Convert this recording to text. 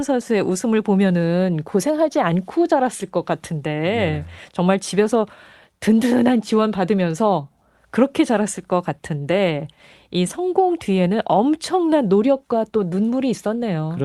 선수의 웃음을 보면은 고생하지 않고 자랐을 것 같은데 네. 정말 집에서 든든한 지원 받으면서 그렇게 자랐을 것 같은데 이 성공 뒤에는 엄청난 노력과 또 눈물이 있었네요.